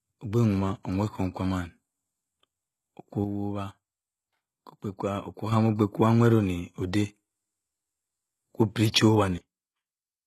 obyu nwa owett ọhowa kwu man okko ọhowa obghkwa nwett oda oko piri chọ wani